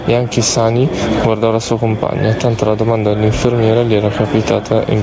E anche Sani guardò la sua compagna, tanto la domanda dell'infermiera gli era capitata